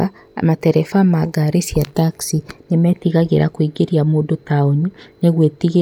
matereba ma ngari cia taxi nĩmetigagĩra kũingĩria mũndũ taũni, nĩgwĩtigĩra